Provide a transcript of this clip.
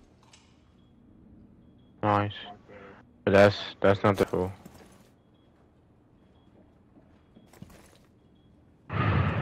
Nice. But that's that's not the who